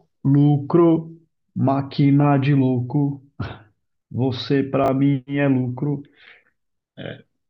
lucro, máquina de louco, você pra mim é lucro.